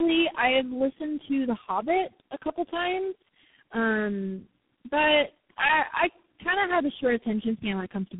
really. I have listened to The Hobbit a couple times, um, but I, I kind of have a short attention span when it comes to